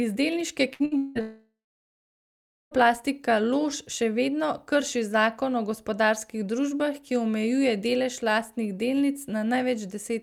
Iz delniške knjige Kovinoplastika Lož še vedno krši zakon o gospodarskih družbah, ki omejuje delež lastnih delnic na največ deset